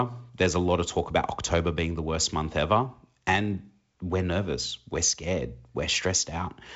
There's a lot of talk about October being the worst month ever, and we're nervous, we're scared, we're stressed out.